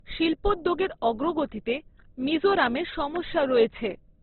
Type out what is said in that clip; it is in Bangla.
শিল্পোদ্যোগের অগ্রগতিতে মিজোরামের সমস্যা রয়েছে।